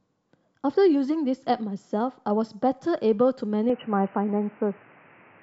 after using this app myself I was better able to manage my finances